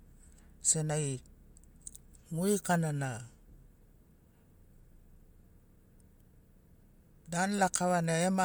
senagi murikana na dan lakavana na ema